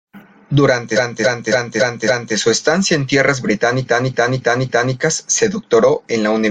Durante su estancia en tierras británicas se doctoró en la